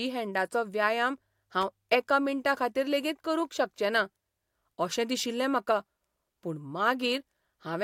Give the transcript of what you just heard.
हॅंडाचो व्यायाम हांव एका मिनटाखातीर लेगीत करूंक शकचो ना, अशें दिशिल्लें म्हाका, पूण मागीर हांवें